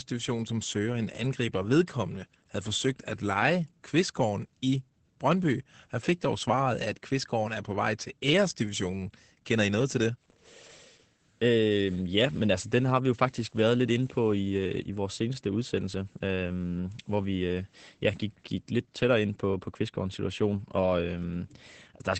division, som søger en angriber vedkommende. Havde forsøgt at lege Kvistgården i Brøndby. Han fik dog svaret, at Kvistgården er på vej til æresdivisionen. Kender I noget til det? Øh, ja, men altså, den har vi jo faktisk været lidt inde på i, øh, i vores seneste udsendelse, øh, hvor vi øh, ja, gik, gik lidt tættere ind på, på Kvistgårdens situation, og øh, altså, der skal